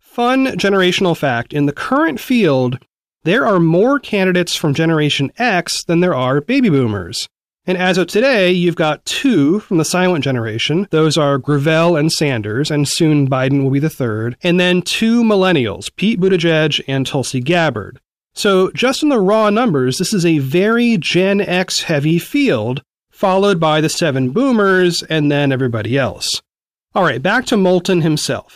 fun generational fact in the current field, there are more candidates from Generation X than there are baby boomers. And as of today, you've got two from the silent generation. Those are Gravel and Sanders, and soon Biden will be the third. And then two millennials, Pete Buttigieg and Tulsi Gabbard. So, just in the raw numbers, this is a very Gen X heavy field, followed by the seven boomers and then everybody else. All right, back to Moulton himself.